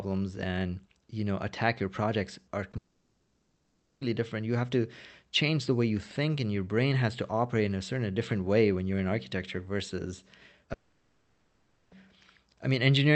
problems and you know attack your projects are different you have to change the way you think and your brain has to operate in a certain a different way when you're in architecture versus uh, i mean engineering